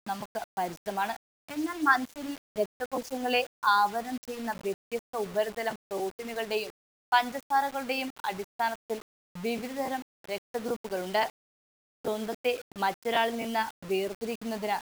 നമുക്ക് പരിചിതമാണ് എന്നാൽ മനുഷ്യരിൽ രക്തകോശങ്ങളെ ആവരണം ചെയ്യുന്ന വ്യത്യസ്ത ഉപരിതലം പ്രോട്ടീനുകളുടെയും പഞ്ചസാരകളുടെയും അടിസ്ഥാനത്തിൽ വിവിധതരം രക്തഗ്രൂപ്പുകളുണ്ട് സ്വന്തത്തെ മറ്റൊരാളിൽ നിന്ന് വേർതിരിക്കുന്നതിന്